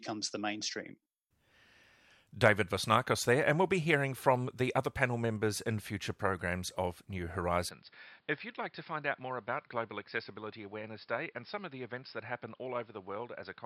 becomes the mainstream. David Vosnakos there, and we'll be hearing from the other panel members in future programs of New Horizons. If you'd like to find out more about Global Accessibility Awareness Day and some of the events that happen all over the world as a